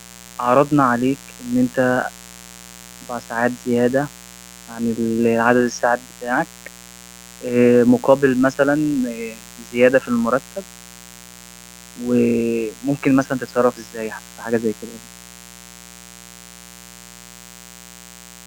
عليك ان انت 4 ساعات زيادة عن ال- عدد الساعات بتاعك آه، مقابل مثلا آه، زيادة في المرتب وممكن مثلا تتصرف ازاي في حاجة زي كده